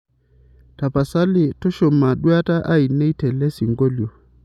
tapasali tushuma duata ainei te lesi ngolio